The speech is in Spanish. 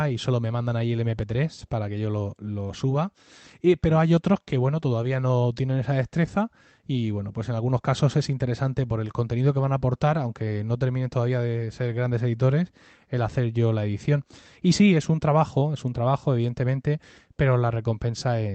y solo me mandan ahí el MP3 para que yo lo, suba. Y, pero hay otros que, bueno, todavía no tienen esa destreza y, bueno, pues en algunos casos es interesante por el contenido que van a aportar, aunque no terminen todavía de ser grandes editores, el hacer yo la edición. Y sí, es un trabajo, es un trabajo, evidentemente, pero la recompensa